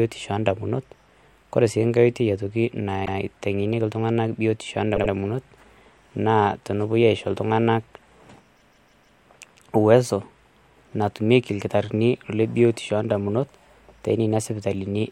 biotisho oondamunot ,kore sii inkae oitoi aitoki naitengenieki ltungana biotiho ee indamunot naa tenepoi aisho ltunganak uweso natumeki lkitarini le biotisho oondamunot te nenia sipitalini